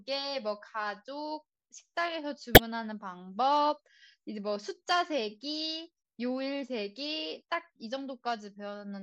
뭐, 가족, 식당에서 주문하는 방법, 이제 뭐, 숫자 세기, 요일 세기, 딱 이 정도까지 배웠는데,